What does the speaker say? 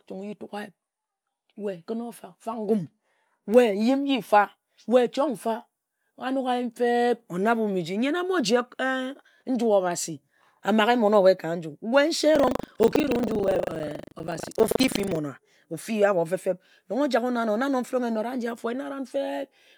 ching ayip, we, e kǝn ofak fak ngom. We yim nji-fa, we yim nna se. A nok ayim feb-nyen a-mo-ji nju Obasi amanghe mon-owe ka nju we nse eriong oki-ji nju Obasi, oki fi mon-owa, ofi abhofeb-feb na nong erong enare anji eki naronn Chen-Chen.